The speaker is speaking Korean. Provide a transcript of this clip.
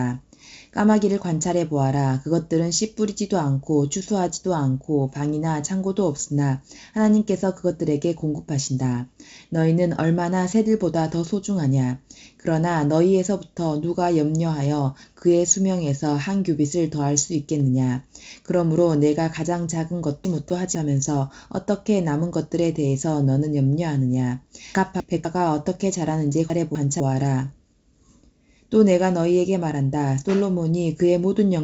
까마귀를 관찰해 보아라. 그것들은 씨 뿌리지도 않고 추수하지도 않고 방이나 창고도 없으나 하나님께서 그것들에게 공급하신다. 너희는 얼마나 새들보다 더 소중하냐. 그러나 너희에서부터 누가 염려하여 그의 수명에서 한 규빗을 더할 수 있겠느냐. 그러므로 내가 가장 작은 것도 하지 못하면서 어떻게 남은 것들에 대해서 너는 염려하느냐. 백합화가 어떻게 자라는지 관찰해 보아라. 또 내가 너희에게 말한다. 솔로몬이 그의 모든